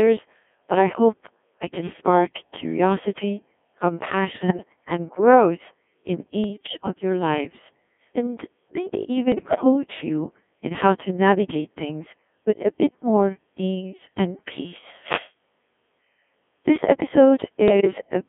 others, but I hope I can spark curiosity, compassion, and growth in each of your lives. And maybe even coach you in how to navigate things with a bit more ease and peace. This episode is